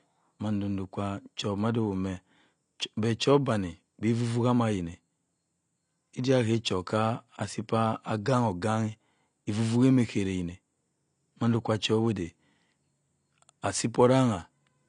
ma ndo-ndo buh nchuo bane mma efu-efu gu yeni. eda ke chuka ka asi pe egan-eganhe efu-efu ke chere uyen mando kwa achuo ode. asi pa oranghe